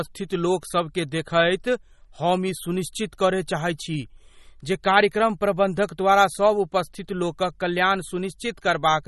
उपस्थित लोकसभकेँ देखैत हम ई सुनिश्चित करय चाहैत छी जे कार्यक्रम प्रबंधक द्वारा सभ उपस्थितलोकक कल्याण सुनिश्चित करबाक